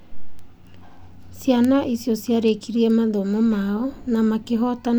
Ciana icio ciarikirie mathomo mao na makĩhootana